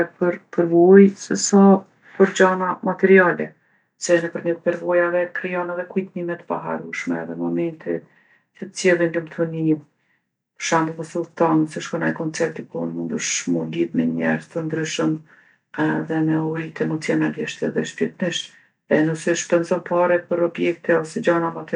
për përvojë sesa për gjana materiale, se nëpërmjet përvojave krijon edhe kujtime t'paharrushme edhe momente që t'sjellin lumtuni. Për shembull nëse udhton, nëse shkon naj koncert dikun mundesh m'u lidhë me njerz t'ndryshëm edhe me u rritë emocionalisht edhe shpirtnisht. E nëse shpenzon pare për objekte ose gjana